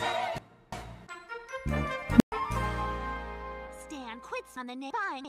Stan, quit spying on the